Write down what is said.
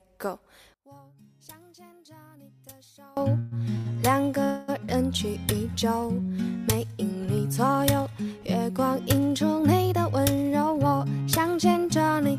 go，我想牵着你的手，两个人去宇宙，没引力左右，月光映出你的温柔，我想牵着你